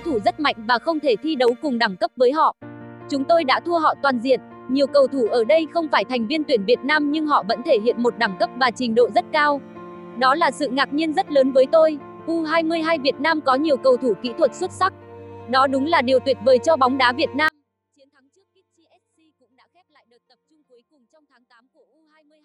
thủ rất mạnh và không thể thi đấu cùng đẳng cấp với họ. Chúng tôi đã thua họ toàn diện, nhiều cầu thủ ở đây không phải thành viên tuyển Việt Nam nhưng họ vẫn thể hiện một đẳng cấp và trình độ rất cao. Đó là sự ngạc nhiên rất lớn với tôi. U22 Việt Nam có nhiều cầu thủ kỹ thuật xuất sắc. Đó đúng là điều tuyệt vời cho bóng đá Việt Nam. Chiến thắng trước Kitchi SC cũng đã khép lại đợt tập trung cuối cùng trong tháng 8 của U22